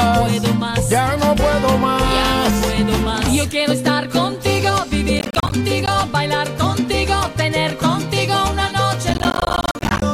no puedo más. Ya no puedo más. Ya no puedo más. Yo quiero estar contigo, vivir contigo, bailar contigo, tener contigo